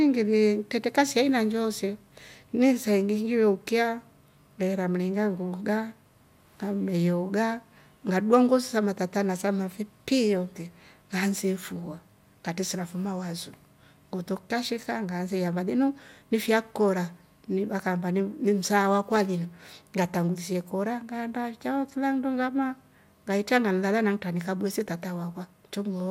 ngili tretre kasi ya aina njoose ini saa ivili nge ukya ngera mringa ngooga, ngamme ooga ngadua nguo sama tata piu yote ngaasa ifua, ngatesira fo mawaso nngoto kukashika ngashe ansa linu nfi alikora ni msaa wakwa linu ngatangulisa ikora ngaanda chao kilanndu ngamaa ngaitra na mmba ntrane kabwa se tata akwa ncho ngile